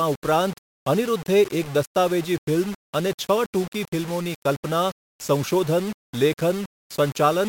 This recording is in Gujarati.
ઉપરાંત, અનિરુદ્ધે એક દસ્તાવેજી ફિલ્મ અને છ ટૂંકી ફિલ્મોની કલ્પના, સંશોધન, લેખન, સંચાલન